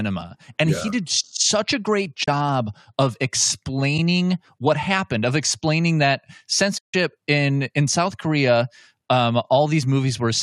cinema. And yeah. he did such a great job of explaining what happened, of explaining that censorship in in South Korea um, all these movies were